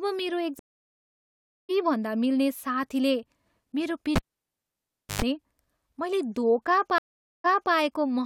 मेरा एकजना सबैभन्दा मिल्ने साथीले मेरो हाने, मैले धोका पाएको